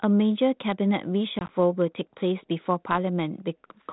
a major Cabinet reshuffle will take place before Parliament